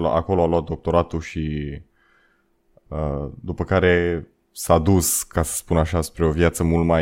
acolo a luat doctoratul și uh, după care s-a dus, ca să spun așa, spre o viață mult mai